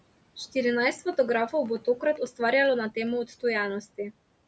Štirinajst fotografov bo tokrat ustvarjalo na temo Odtujenosti.